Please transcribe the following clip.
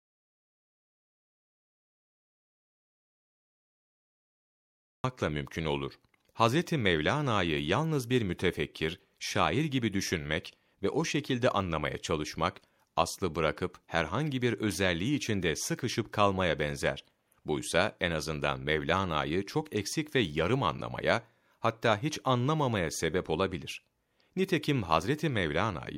anlatmakla mümkün olur. Hz. Mevlana'yı yalnız bir mütefekkir, şair gibi düşünmek ve o şekilde anlamaya çalışmak, aslı bırakıp herhangi bir özelliği içinde sıkışıp kalmaya benzer. Buysa en azından Mevlana'yı çok eksik ve yarım anlamaya, hatta hiç anlamamaya sebep olabilir.'' Nitekim Hazreti Mevlana'yı,